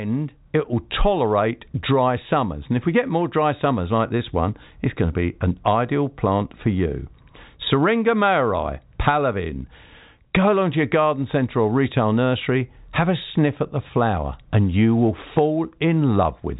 And it will tolerate dry summers. And if we get more dry summers like this one, it's going to be an ideal plant for you. Syringa meyeri, Palibin. Go along to your garden centre or retail nursery, have a sniff at the flower, and you will fall in love with